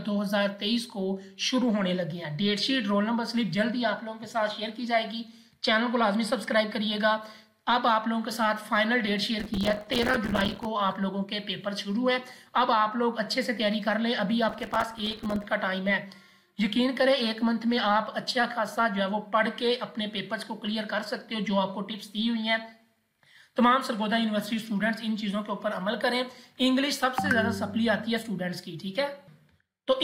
2023 को शुरू होने लगे हैं date sheet roll number slip जल्दी आप लोगों के साथ शेयर की जाएगी चैनल को लाजमी सब्सक्राइब करिएगा अब आप लोगों के साथ फाइनल डेट शेयर की है तेरह जुलाई को आप लोगों के पेपर शुरू है अब आप लोग अच्छे से तैयारी कर लें अभी आपके पास एक मंथ का टाइम है यकीन करें एक मंथ में आप अच्छा खासा जो है वो पढ़ के अपने पेपर्स को क्लियर कर सकते हो जो आपको टिप्स दी हुई हैं तमाम सरगोदा यूनिवर्सिटी स्टूडेंट्स इन चीज़ों के ऊपर अमल करें इंग्लिश सबसे ज़्यादा सप्ली आती है स्टूडेंट्स की ठीक है तो